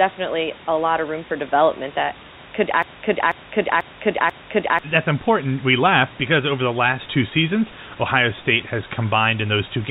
definitely a lot of room for development that could actually That's important. We laugh because over the last two seasons, Ohio State has combined in those two